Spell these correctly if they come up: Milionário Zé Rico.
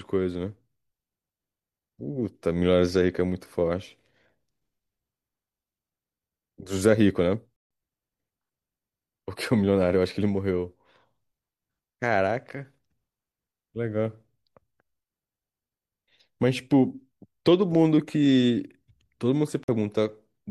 de coisa, né? Puta, Milionário Zé Rico é muito forte. Do Zé Rico, né? Porque o milionário, eu acho que ele morreu. Caraca. Legal. Mas, tipo, todo mundo que. Todo mundo que se pergunta